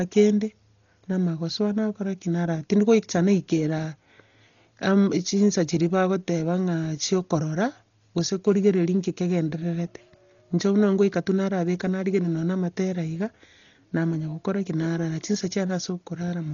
kende, namanya kosoa nakora ki? Narara. Tindi goicha naikeraa am- chinsa chiria bagoteba ng'a chia okorora, gose korigereria nki kegendererete inche buna ngoika tu naraabeka narigeria nonya na amatera iga, namanya gokora ki? Narara. chinsa chiane ase okorara